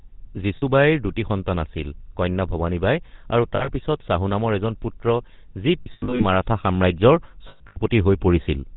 যীচুবাইৰ দুটা সন্তান আছিল, কন্যা ভৱানী বাই আৰু পিছত শ্বহু নামৰ এজন পুত্ৰ, যি পিছলৈ মাৰাঠা সাম্ৰাজ্যৰ ছত্ৰপতি হৈ পৰিছিল।